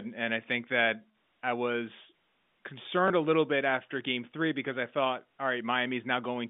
And I think that I was concerned a little bit after game three because I thought, all right, Miami's now going